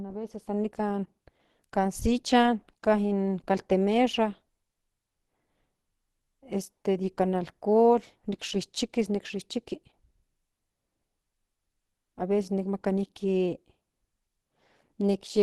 aveces nikan sa ka ichan ka in kaltemesha este nikan alcohol shikchikis ni shuikchikis aveces nimaka nijki aveces